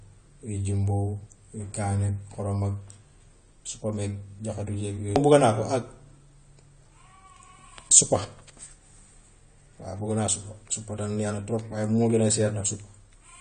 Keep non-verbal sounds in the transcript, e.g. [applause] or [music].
ay jumbo, ay kaane, xorom ak supameeg, jaxatu yeeg yooyu man bugga naa ko ak [noise] sipax, waa bugga naa sipp, sipo tam neex na trop, waaye moo gën a seer nag sipax,